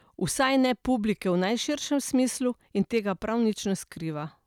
Vsaj ne publike v najširšem smislu in tega prav nič ne skriva.